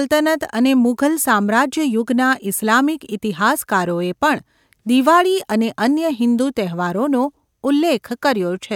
સલ્તનત અને મુઘલ સામ્રાજ્ય યુગના ઇસ્લામિક ઇતિહાસકારોએ પણ દિવાળી અને અન્ય હિન્દુ તહેવારોનો ઉલ્લેખ કર્યો છે.